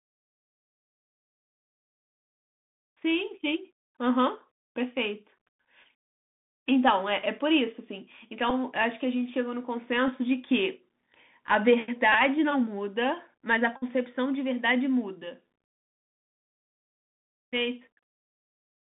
Sim, sim. Aham, perfeito. Então, é, é por isso, assim. Então, acho que a gente chegou no consenso de que A verdade não muda, mas a concepção de verdade muda. Perfeito?